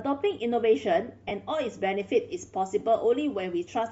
adopting innovation and all its benefit is possible only when we trust the